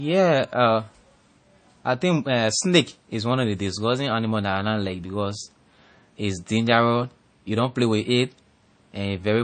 Yeah uh I think snake is one of the disgusting animal that I na like because is dangerous you don't play with it and it very